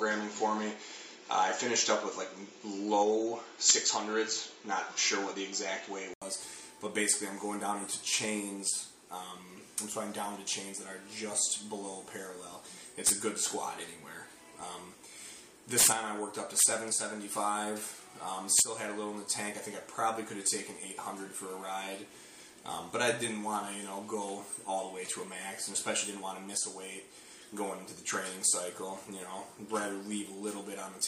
programming for me. Uh, I finished up with like low 600s, not sure what the exact way was, but basically I'm going down into chains. Um, so I'm down to chains that are just below parallel. It's a good squat anywhere. Um, this time I worked up to 775. Um, still had a little in the tank. I think I probably could have taken 800 for a ride. Um, but I didn't want to, you know, go all the way to a max, and especially didn't want to miss a weight going into the training cycle. You know, rather leave a little bit on the